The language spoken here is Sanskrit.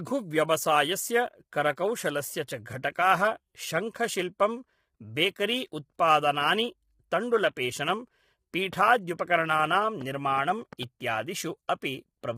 लघुव्यवसायस्य करकौशलस्य च घटकाः शङ्खशिल्पं, बेकरी उत्पादनानि, तण्डुलपेषणं, पीठाद्युपकरणानां निर्माणम् इत्यादिषु अपि